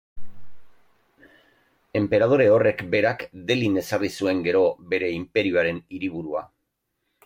Enperadore horrek berak Delhin ezarri zuen gero bere inperioaren hiriburua.